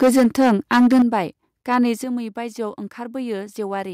गोजोन्थों आं दोनबाय गानै जोमै बायजोआव ओंखर बोयो जेउवारि.